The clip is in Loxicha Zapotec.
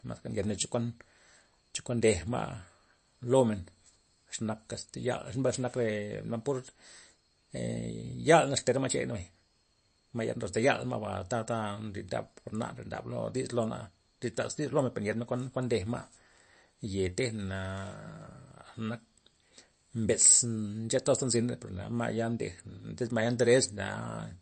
mas na nyed men chokuan chokuan ndejma' lo men, xa naka este ya' xenak ma' pur yal naxte re ma'chere mbay, mba nryo ndopte ya'la ma' ba ta'ta nryd dab ma' nryd ndab dis lo ma', nrid ndab dis lomen per na dyedmen kuana kuan ndejma', ye tejna nak, mbe'z nchen toz po ta nzina per ma'ya nde res ne'a per ma'ya ndej is ma'ya nderes' naa